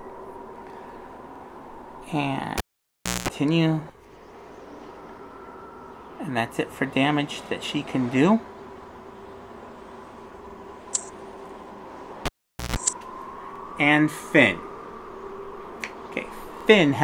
And continue. And that's it for damage that she can do. And Fenn. Fenn has